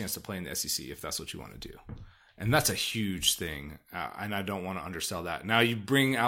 chance to play in the SEC if that's what you want to do. And that's a huge thing. Uh, and I don't want to undersell that. Now you bring